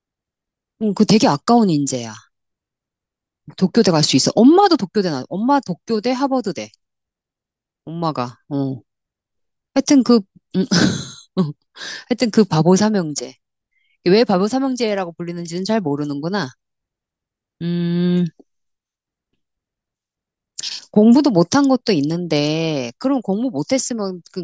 응, 그 되게 아까운 인재야. 도쿄대 갈 수 있어. 엄마도 도쿄대 나, 엄마 도쿄대 하버드대. 엄마가, 어. 하여튼 그, 음, 하여튼 그 바보 삼형제. 왜 바보 삼형제라고 불리는지는 잘 모르는구나. 음, 공부도 못한 것도 있는데, 그럼 공부 못했으면 그,